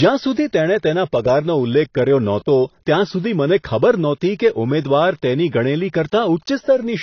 જ્યાં સુધી તેણે તેના પગારનો ઉલ્લેખ કર્યો નહતો ત્યાં સુધી મને ખબર નહોતી કે ઉમેદવાર તેની ગણેલી કરતાં ઉચ્ચ સ્તરની